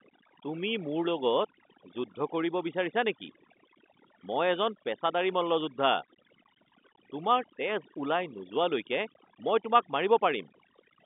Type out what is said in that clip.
তুমি মোৰ লগত যুদ্ধ কৰিব বিচাৰিছা নেকি? মই এজন পেচাদাৰী মল্লযোদ্ধা! তোমাৰ তেজ ওলাই নোযোৱালৈকে মই তোমাক মাৰিব পাৰিম।